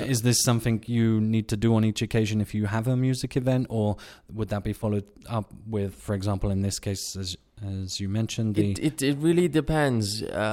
is this something you need to do on each occasion if you have a music event or would that be followed up with for example in this case as as you mentioned it, it, it really depends uh,